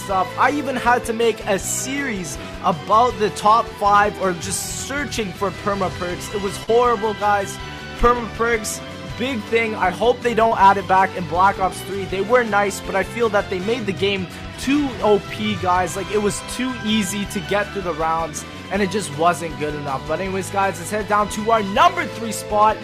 stuff. I even had to make a series about the top 5 or just searching for perma perks. It was horrible, guys. Perma perks, big thing. I hope they don't add it back in Black Ops 3. They were nice, but I feel that they made the game too OP, guys. Like, it was too easy to get through the rounds and it just wasn't good enough. But anyways, guys, let's head down to our number three spot.